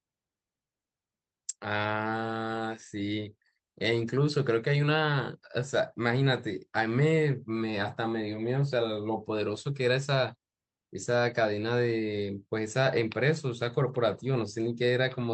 Ah, sí. E incluso creo que hay una, o sea, imagínate, a mí me, me- hasta me dio miedo, o sea, lo poderoso que era esa, esa cadena de, pues esa empresa, o sea, corporativa, no sé ni qué era, como